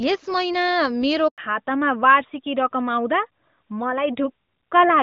यस महिना मेरो खातामा वार्षिकी रकम आउँदा मलाई ढुक्क